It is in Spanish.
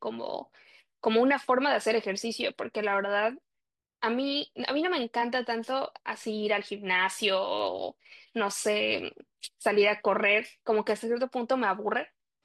como como una forma de hacer ejercicio, porque la verdad A mí, a mí no me encanta tanto así ir al gimnasio o, no sé, salir a correr, como que hasta cierto punto me aburre.